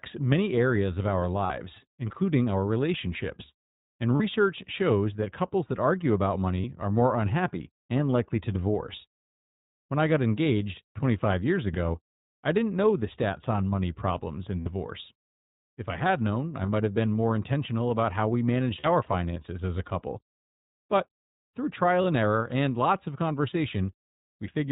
many areas of our lives, including our relationships. And research shows that couples that argue about money are more unhappy and likely to divorce. When I got engaged 25 years ago, I didn't know the stats on money problems and divorce. If I had known, I might have been more intentional about how we managed our finances as a couple. But through trial and error and lots of conversation, we figured